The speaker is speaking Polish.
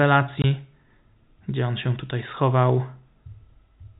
rewelacji, gdzie on się tutaj schował?